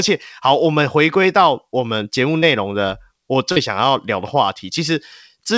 且好，我们回归到我们节目内容的我最想要聊的话题。其实之